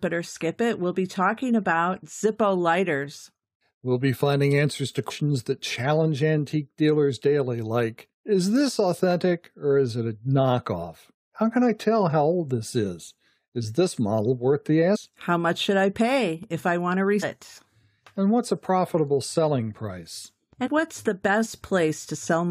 It or Skip It, we'll be talking about Zippo lighters. We'll be finding answers to questions that challenge antique dealers daily, like Is this authentic or is it a knockoff? How can I tell how old this is? Is this model worth the asking How much should I pay if I want to resell it? And what's a profitable selling price? And what's the best place to sell